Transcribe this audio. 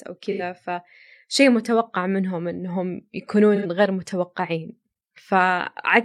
أو كذا فشيء متوقع منهم إنهم يكونون غير متوقعين فعكس